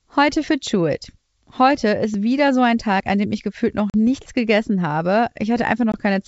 Heute für Chewit. Heute ist wieder so ein Tag, an dem ich gefühlt noch nichts gegessen habe. Ich hatte einfach noch keine